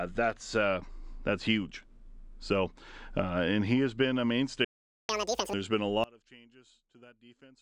that's uh, that's huge. So, uh, and he has been a mainstay on that defense, and there's been a lot of changes to that defense.